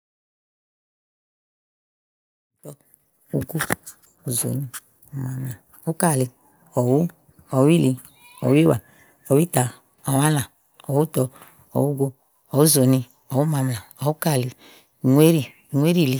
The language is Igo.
ìtà, àlã, ùtɔ, ugo, ùzòòni, ùmaamlà, úkàli, ɔ̀wú, ɔ̀wúìli, ɔ̀wúìwà, ɔ̀wúìtã, ɔ̀wúàlã, ɔ̀wúùtɔ, ɔ̀wúugo, ɔ̀wúùzòòni, ɔ̀wúùmaamlà, ɔ̀wúùkàli, ìŋúéɖì, ìŋúéɖììli,